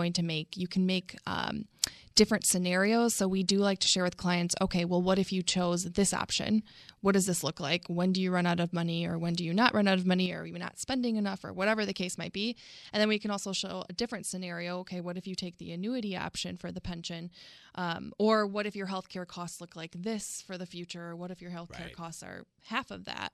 going to make. You can make um, different scenarios. So we do like to share with clients, okay, well, what if you chose this option? What does this look like? When do you run out of money, or when do you not run out of money, or are you not spending enough, or whatever the case might be? And then we can also show a different scenario. Okay, what if you take the annuity option for the pension, um, or what if your healthcare costs look like this for the future? What if your healthcare right. costs are half of that?